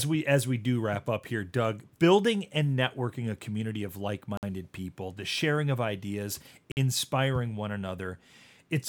we as we do wrap up here, Doug, building and networking a community of like minded people, the sharing of ideas, inspiring one another it's